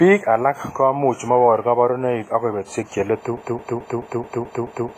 Biik alak komuch mobor kabarunoik agoi betusiek cheletu